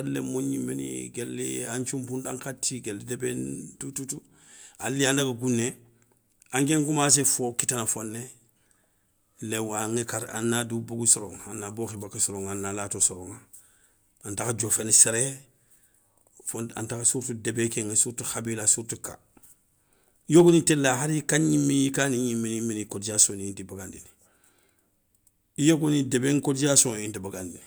lémo gniméni, guéli a nthiounpou nda nkhati, guéli débé toutoutou. Ali an daga gouné anké koumassé fo kitana foné, léwou a ŋécarté a na dou bogou soroŋa, a na bokhi baka soroŋa a na lato soroŋa antakha dioféné séré, font antakha sirtou débé kéŋa sirtou khabila sirtou ka. Yogoni téla hari ka gnimé i kani gniméni cotisatio ni inta bagandini. Yogoni débé ncotisation inta bagandini.